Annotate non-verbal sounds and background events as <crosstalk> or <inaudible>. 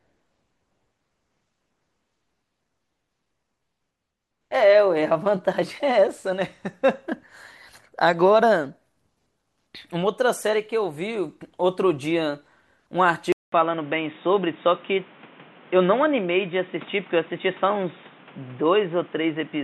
É, ué, a vantagem <laughs> é essa, né? Agora, Uma outra série que eu vi outro dia, um artigo falando bem sobre, só que eu não animei de assistir, porque eu assisti só uns dois ou três